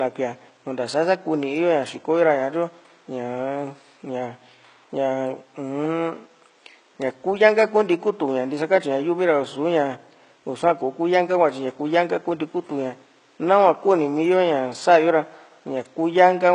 kuía unta sá sa kú niyo´a xíkoyo ra ña tyu ñaa ña uu-n ñaku yanka kunti kutu ña ntisa katyi ña yuvi ra i´suña isua ko kuyanka hua tyi ña kú yanka kunti kutu ña nahua kunimi yo ña sa´a yo ra ñakú yanka